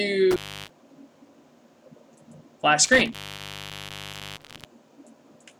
do flash